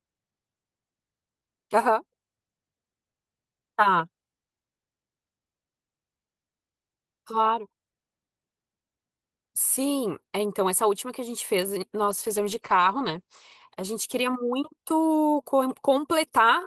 aham, tá, claro. Sim, é, então, essa última que a gente fez, nós fizemos de carro, né? A gente queria muito co- completar